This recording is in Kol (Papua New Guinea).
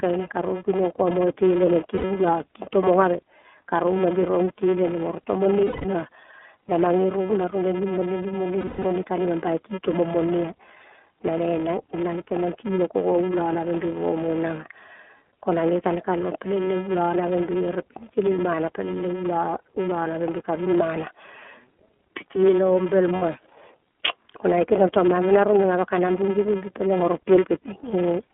kel neng karovu kinong ko-omo tele neng ti ulo, tomong ave karovu mang berong itele neng oro tong ne bino-ah na mange rovu na roneng ning mone, ning mone, ning mone ka-ne, mam boi ti tomong mone-ah nang tenang timo, ko go ulo navem be bo. Mol nang-ah konange tane kal long peleng le ulo navem be ere pinikel el mana pel long le ulo navem be kabing mana pite leong bel moa, ko. Nage keniong tong manga mena roneng ave kanang bing be bing be peleng, piel ping eh.